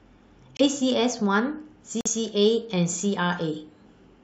A C S one C C A and C R A